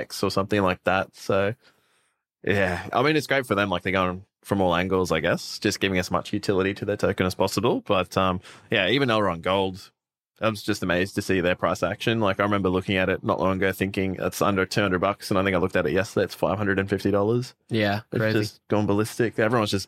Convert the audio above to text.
DEX or something like that. So, yeah, I mean, it's great for them. Like they're going from all angles, I guess, just giving as much utility to their token as possible. But um, yeah, even Elrond Gold, I was just amazed to see their price action. Like I remember looking at it not long ago, thinking it's under two hundred bucks, and I think I looked at it yesterday. It's five hundred and fifty dollars. Yeah, it's just gone ballistic. Everyone's just